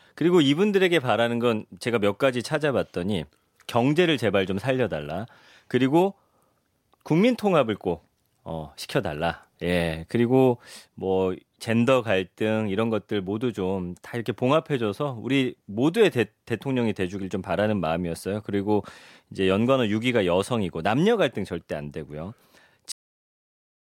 그리고 이분들에게 바라는 건 제가 몇 가지 찾아봤더니 경제를 제발 좀 살려달라. 그리고 국민 통합을 꼭 어, 시켜달라. 예. 그리고 뭐 젠더 갈등 이런 것들 모두 좀 다 이렇게 봉합해줘서 우리 모두의 대, 통령이 돼주길 좀 바라는 마음이었어요. 그리고 이제 연관어 6위가 여성이고 남녀 갈등 절대 안 되고요. 2030인데